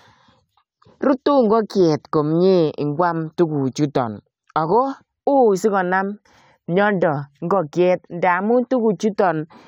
Rutu ingokyeet komie ingoam tuguchutok ako ui sikonaam miondoo ingokyeet ndamun tuguchutok